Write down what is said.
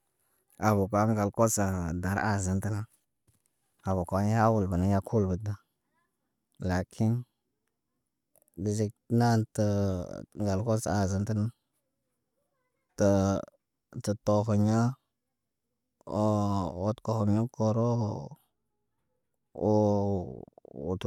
avoka ŋgal kosanə dar aazən tə nan. Avoka ɲaa wolo bana ya koy got da. Lakin, dəzək naan təə ŋgal posə aazan tə nən. Təə tə toofoɲa woo wot kohomiɲ koro woo. Woo, wo to